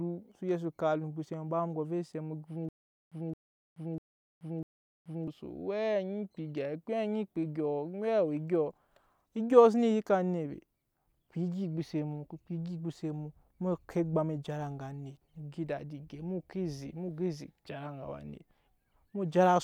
ru emu so gyɛp so kap alum ogbose emu esooso wɛɛ nyi kpaa egye owɛɛ we egyɔ egyɔ sune byikke anet be kpaa egya gbose mu, ko kpaa egya ogbose mu, emu woo ko ekpam ejara enga anet, emu go edadi egyep emu ko eze emu woo go eze dara a waa nyi emu jara eme